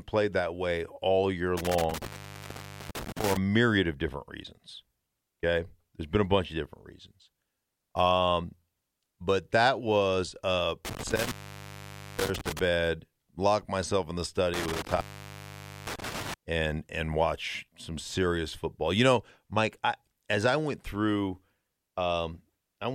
played that way all year myriad of different reasons. Okay, there's been a bunch of different reasons. Um, but that was uh, bed, lock myself in the study and and watch some serious football. You know, Mike, I, as I went through, um, I